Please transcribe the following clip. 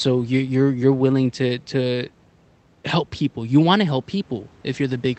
so you, you're you're willing to to help people. You want to help people if you're the big